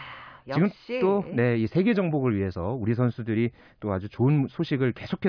지금 또 네, 이 세계 정복을 위해서 우리 선수들이 또 아주 좋은 소식을 계속해서